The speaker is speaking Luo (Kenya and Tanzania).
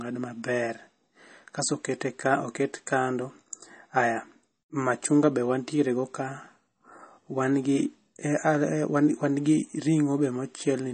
ong'ad maber, kasto okete oket kando, ah machunga be wantiere godo ka wan gi wan gi ring'o be mochiel